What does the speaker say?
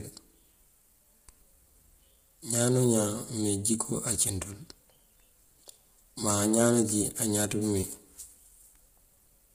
Ñaan o ñaan nëmee jiko acinţul. Má ñaan najín añaţ pëmee.